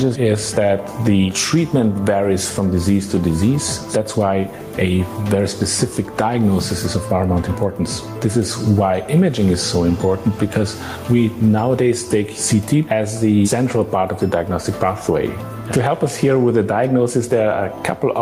is that the treatment varies from disease to disease. That's why a very specific diagnosis is of paramount importance. This is why imaging is so important because we nowadays take CT as the central part of the diagnostic pathway. To help us here with the diagnosis, there are a couple